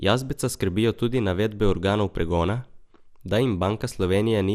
Jazbeca skrbijo tudi navedbe organov pregona, da jim Banka Slovenije ni